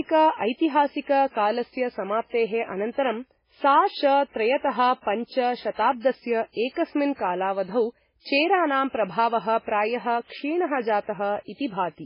ऐतिहासिक कालस्य समाप्तेः अनन्तरं, सा.श. त्रयतः पञ्च शताब्दस्य एकस्मिन् कालावधौ, चेरानां प्रभावः प्रायः क्षीणः जातः इति भाति